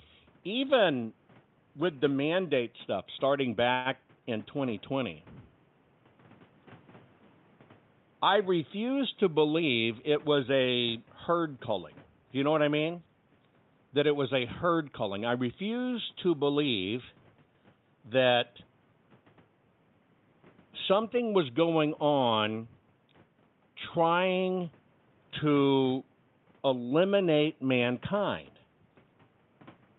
Even with the mandate stuff starting back in 2020, I refuse to believe it was a herd culling. Do you know what I mean? That it was a herd culling. I refuse to believe that something was going on trying to eliminate mankind.